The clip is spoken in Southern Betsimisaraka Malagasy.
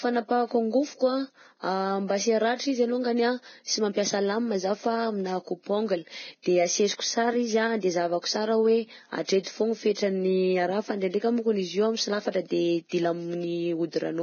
fanapahako angofoko an mba tsy haratra izy alongany a tsy mampiasa lame zaho fa amina coupe ongle, de asesiko sara izy an de zahavako sara hoe hatreto fogna fetrany araha fa ndrendreka moko izy io an misolafatra de dila amin'ny hodiranao.